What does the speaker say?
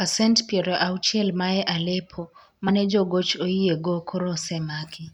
pacent piero auchiel mae Aleppo, mane jogoch oyie go koro osemaki